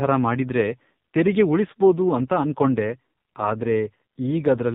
ಥರ ಮಾಡಿದ್ರೆ ತೆರಿಗೆ ಉಳಿಸ್ಬೋದು ಅಂತ ಅನ್ಕೊಂಡೆ, ಆದ್ರೆ ಈಗದ್ರಲ್ಲಿ